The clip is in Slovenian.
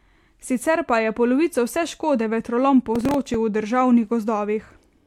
Sicer pa je polovico vse škode vetrolom povzročil v državnih gozdovih.